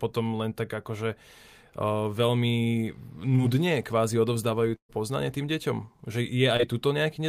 potom len tak akože uh, veľmi nudne kvázi odovzdávajú to poznanie tým deťom. Že je aj tuto nejaký